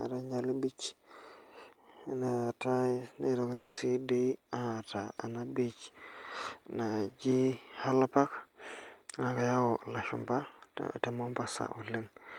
noo nyali beach neetai nitoki sii doi aata ena beach naji High park naa keyau ilashumba te Mombasa oleng',